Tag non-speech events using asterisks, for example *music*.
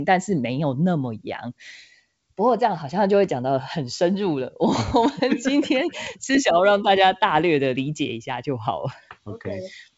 但是没有那么阳。不过这样好像就会讲到很深入了。我们今天是 *laughs* 想要让大家大略的理解一下就好了。OK。